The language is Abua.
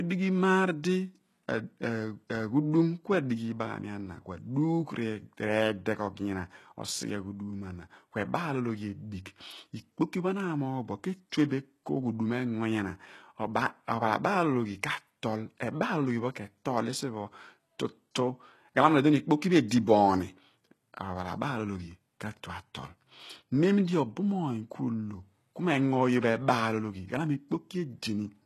edighi mo di oghudum ku adighi ibaghami ana aduugh r'eedeghogh nyina osighe aghutum mo ana ku e/ebaal ologhi edighi ikpoki pho na amoogh bo ke/tue bo eko ghudum engo nyina, ophalabaal ologhi ka/tol ebaal ologhe pho ke tol li siphe pho tutu ghalamo re duon ikpoki pho edi bo ni ophalabaal ologhi ka/tue atol mem di obu moony ku u/lo ku m' engo oye pho e/baal ologhi, ghalamo ikpoki edini.